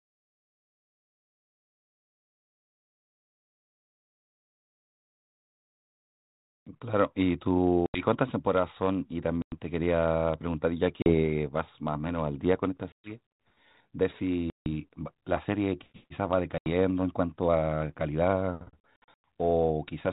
Claro, y tú, cuántas temporadas son? Y también te quería preguntar, ya que vas más o menos al día con esta serie, de si va- la serie quizás va decayendo en cuanto a calidad, o quizás